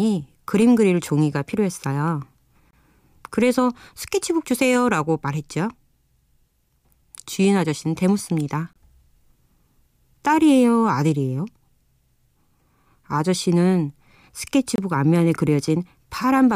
나니 그림 그릴 종이가 필요했어요. 그래서 스케치북 주세요 라고 말했죠. 주인 아저씨는 대묻습니다. 딸이에요? 아들이에요? 아저씨는 스케치북 앞면에 그려진 파란